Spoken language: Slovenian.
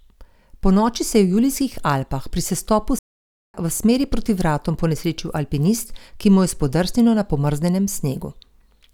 Ponoči se je v Julijskih Alpah pri sestopu v smeri proti Vratom ponesrečil alpinist, ki mu je spodrsnilo na pomrznjenem snegu.